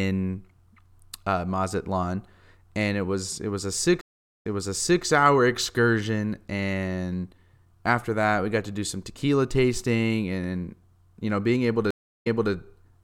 in uh, Mazatlan, and it was it was a six hour excursion, and after that we got to do some tequila tasting, and you know being able to